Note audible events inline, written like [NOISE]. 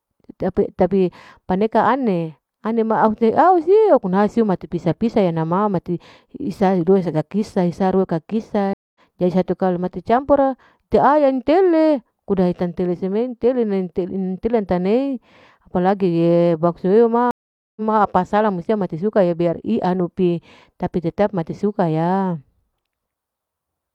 tapi paneka ane, ane ma [UNINTELLIGIBLE] au siu kuna siu mati pisa-pisa yanama mati isa due segala kisa, kisa rua hi kisa, satu kali mati campur'a, te'a entele, kuda tantele seme eantele nei entele tanei, apa lagi bakso yo ma, ma apa sala musia mati suka ya biar ianu pi, tapi tetap mati suka ya.